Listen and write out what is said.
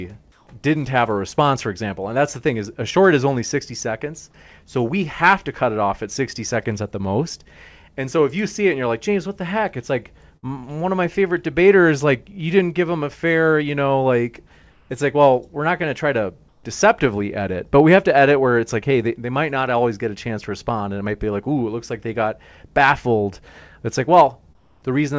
didn't have a response, for example. And that's the thing is a short is only 60 seconds. So we have to cut it off at 60 seconds at the most. And so if you see it and you're like, James, what the heck? It's like m- one of my favorite debaters, like you didn't give him a fair, you know, like it's like, well, we're not going to try to deceptively edit, but we have to edit where it's like, hey, they, they might not always get a chance to respond. And it might be like, ooh, it looks like they got baffled. It's like, well, the reason